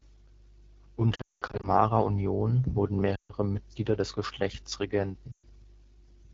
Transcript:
Unter der Kalmarer Union wurden mehrere Mitglieder des Geschlechts Regenten.